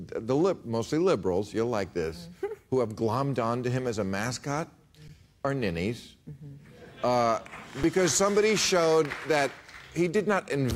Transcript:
the lip, mostly liberals, you'll like this, hmm. who have glommed on to him as a mascot are ninnies. Mm-hmm. Uh, because somebody showed that he did not